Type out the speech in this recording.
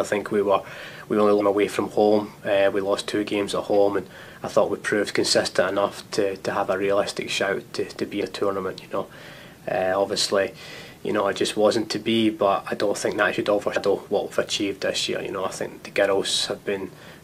I think we were we only away from home. Uh, we lost two games at home, and I thought we proved consistent enough to, to have a realistic shout to, to be the tournament. You know, uh, obviously you know, it just wasn't to be, but I don't think that should overshadow what we've achieved this year. You know, I think the girls have been